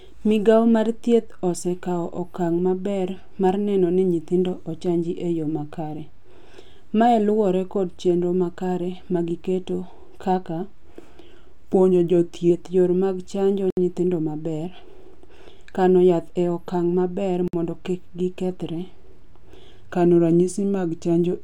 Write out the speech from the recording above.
Migawo mar thieth osekawo okang' maber mar neno ni nyithindo ochanji e yo makare. Mae luwore kod chenro makare ma giketo kaka, puonjo jo thieth yor mag chanjo nyithindo maber. Kano yath e okang' maber mondo kik gikethre. Kano ranyisi mag chanjo